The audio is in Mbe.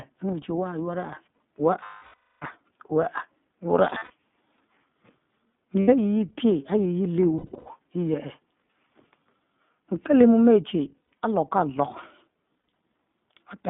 nrue chi, weh yur a weh yur a nyin ayi ye e'pie e'le wukuo yiye e nkelo mom e'che alokalo apiel